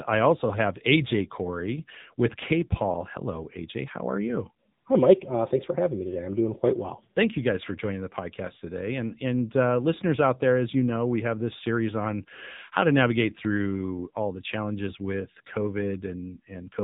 I also have AJ Corey with Capol. Hello, AJ. How are you? Hi, Mike. Uh, thanks for having me today. I'm doing quite well. Thank you guys for joining the podcast today. And and uh, listeners out there, as you know, we have this series on how to navigate through all the challenges with COVID and and